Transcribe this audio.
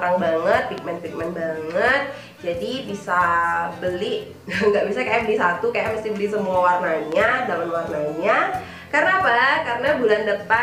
banget, pigmen-pigmen banget jadi bisa beli nggak bisa kayak beli satu kayak mesti beli semua warnanya dalam warnanya karena apa? Karena bulan depan